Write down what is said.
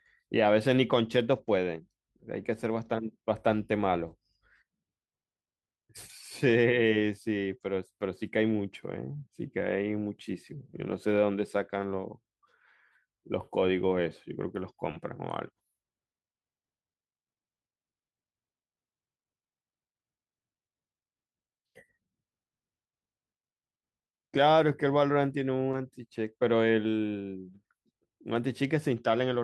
y, a veces ni con chetos pueden. Hay que ser bastante, bastante malo. Sí, sí, pero, pero sí que hay mucho, ¿eh? Sí que hay muchísimo. Yo no sé de dónde sacan lo- los códigos eso. Yo creo que los compran o algo. Claro, es que el Valorant tiene un anti-check, pero el, un anti-check que se instala en el